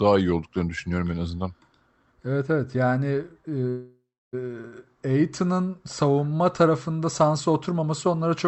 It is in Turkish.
daha iyi olduklarını düşünüyorum en azından. Evet evet yani e, Aiton'un savunma tarafında sansa oturmaması onlara çok